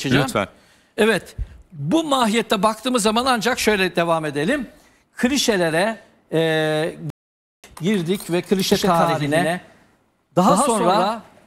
geçeceğim. Lütfen. Evet bu mahiyette baktığımız zaman ancak şöyle devam edelim. Klişelere e, girdik ve klişe tarihine. Daha sonra